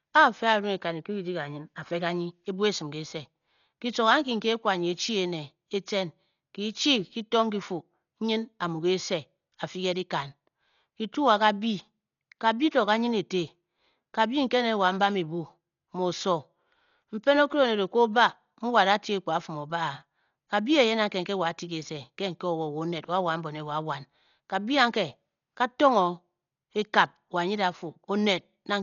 a a fii a rung a fu e kan e ku kijii kanyin a fe kanyi e bua esim kese, kitcoge anki nki ekwa nyi e chi ene, e tcen ki chi ki tong ki fuu nyin a mu kese, a fii ke dikan, Kyitu wa kabyi. kabyi to ka-nyin eti, kabyi nke nen wa mbam ebu mu oso, mpen okere onet o kwu o-ba, mu wo a da te ekpu a fu mu o ba a kabyi eyen anke ke wo a te kese nke ke o wo wa oned, wa wan bone, wa wan. kabyi anke ka tongh o ekap wo anyide a fu oned nang